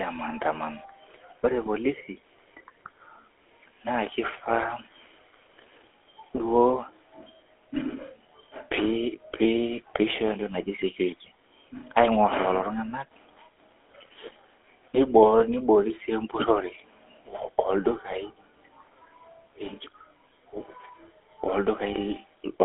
e maandamano ore irpolisi naa kifaa duo pee piishoyo entoki naji security aing'orr lelo tung'anak neibo neiboori sii empurrore oldukai pincho oldukai le